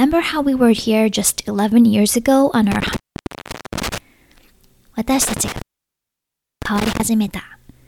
Remember how we were here just 11 years ago on 私始めた。